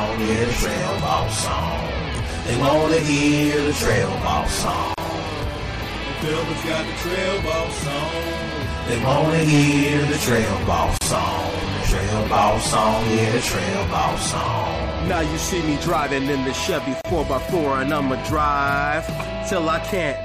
yeah, the trail boss song. They wanna hear the trail boss song. Kelvin's got the trail boss song. They wanna hear the trail boss song. The trail boss song, yeah, the trail boss song. Now you see me driving in the Chevy 4x4 and I'ma drive till I can't